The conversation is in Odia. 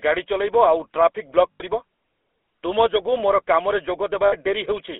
ଗାଡ଼ି ଚଲେଇବ ଆଉ ଟ୍ରାଫିକ୍ ବ୍ଲକ୍ କରିବ? ତୁମ ଯୋଗୁଁ ମୋର କାମରେ ଯୋଗ ଦେବାରେ ଡେରି ହେଉଛି।